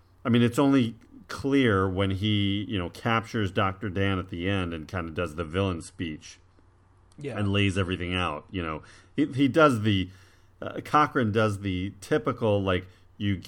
I mean, it's only clear when he you know captures Doctor Dan at the end and kind of does the villain speech, yeah, and lays everything out. You know, he he does the uh, Cochran does the typical like you